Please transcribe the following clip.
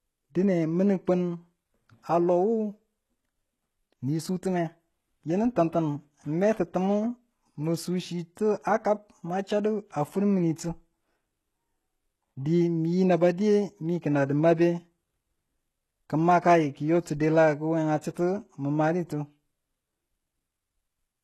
Dine min ng kun a lo wu ni su timye, yunu tintin ng me ti tumu mi su chitu a kab ma chadu a fur minitu. Di mi yi naba diye mi kin a di mabe ki makaye kiyotu delaku we a chutu mi madituwe